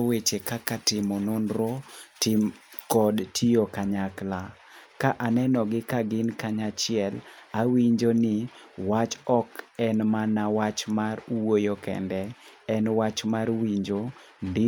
weche kaka timo nonro kod tiyo kanyaka. Ka anenogi ka gin kanya achiel, awinjo ni wach ok en mana wach mar wuoyo kende. En wach mar winjo,